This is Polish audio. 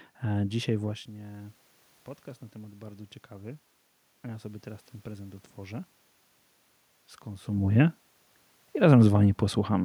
E, dzisiaj właśnie podcast na temat bardzo ciekawy. A ja sobie teraz ten prezent otworzę, skonsumuję i razem z Wami posłucham